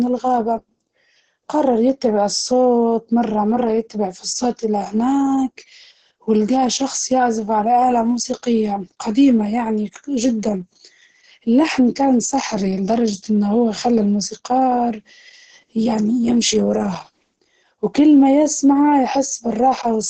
الغابة، قررت يتبع الصوت مرة مرة يتبع الصوت إلى هناك ولقاه شخص يعزف على آلة موسيقية قديمة يعني جداً، اللحن كان سحري لدرجة إنه هو خلى الموسيقار يعني يمشي وراه، وكل ما يسمعه يحس بالراحة